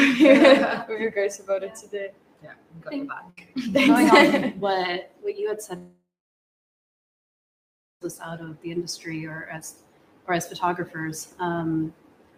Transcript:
with you, with you guys about it today yeah, going back. going on what what you had said us out of the industry or as or as photographers. Um,